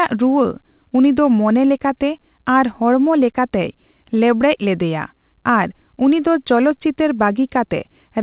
ᱨᱩᱣᱟᱹ ᱩᱱᱤ ᱫᱚ ᱢᱚᱱᱮ ᱞᱮᱠᱟᱛᱮ ᱟᱨ ᱦᱚᱲᱢᱚ ᱞᱮᱠᱟᱛᱮᱭ ᱞᱮᱵᱲᱮᱪ ᱞᱤᱫᱤᱭᱟ ᱟᱨ ᱩᱱᱤ ᱫᱚ ᱪᱚᱞᱚᱛ ᱪᱤᱛᱟᱹᱨ ᱵᱟᱹᱜᱤ ᱠᱟᱛᱮ